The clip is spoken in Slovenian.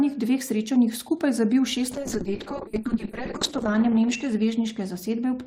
dveh srečanjih skupaj zabil šestnajst zadetkov, je tudi pred gostovanjem nemške zvezdniške zasedbe